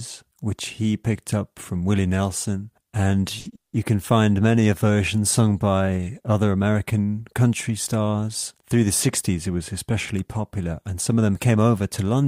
which he picked up from Willie Nelson. And you can find many a version sung by other American country stars. Through the 60s, it was especially popular, and some of them came over to